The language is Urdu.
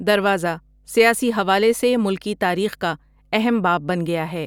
دروازہ سیاسی حوالے سے ملکی تاریخ کا اہم باب بن گیا ہے ۔